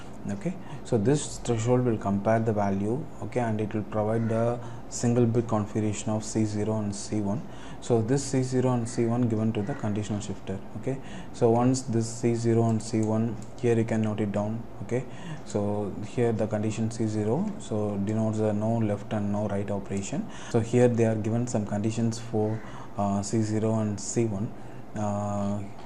okay so this threshold will compare the value okay and it will provide the single bit configuration of c0 and c1 so this c0 and c1 given to the conditional shifter okay so once this c0 and c1 here you can note it down okay so here the condition c0 so denotes a no left and no right operation so here they are given some conditions for uh, c0 and c1 uh,